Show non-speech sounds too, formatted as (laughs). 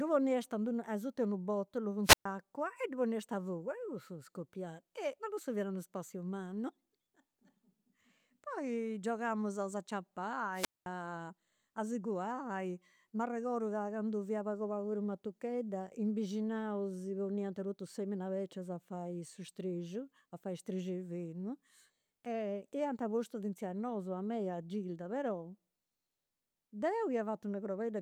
poniast asuta de unu botulu, cun s'acua e ddi poniast fogu e cussu scopiat. Eh ma cussu fiat unu spassiu mannu. (laughs) Poi giogamus a s'aciapai, a si cuai, m'arregodu ca candu fia pagu pagu prus matuchedda in bixinau si poniant totus is feminas becias a fai su strexiu, a fai (unintelligible) fenu. E iant postu finzas a nosu, a mei e a Gilda, però deu ia fatu una crobedda